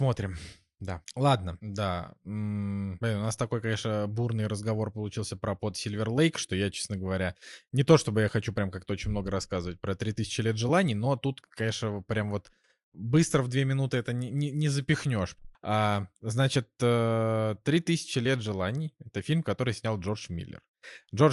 Посмотрим. Да. Ладно, да. Блин, у нас такой, конечно, бурный разговор получился про под Silver Lake, что я, честно говоря, не то чтобы я хочу прям как-то очень много рассказывать про 3000 лет желаний, но тут, конечно, прям вот быстро в две минуты это не, не, не запихнешь. А, значит, «3000 э, лет желаний» — это фильм, который снял Джордж Миллер. Джордж